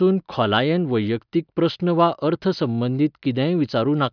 खोलायेन वैयक्तीक प्रस्न वा अर्थसंबंदीत कितेंय विचारूं नाकात.